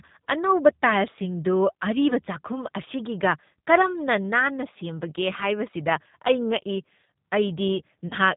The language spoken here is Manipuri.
ꯑꯅꯧꯕ ꯇꯥꯏꯜꯁꯤꯡꯗꯨ ꯑꯔꯤꯕ ꯆꯥꯛꯈꯨꯝ ꯑꯁꯤꯒꯤꯒ ꯀꯔꯝꯅ ꯅꯥꯟꯅ ꯁꯦꯝꯕꯒꯦ ꯍꯥꯏꯕꯁꯤꯗ ꯑꯩ ꯉꯛꯏ꯫ ꯑꯩꯗꯤ ꯅꯍꯥꯛ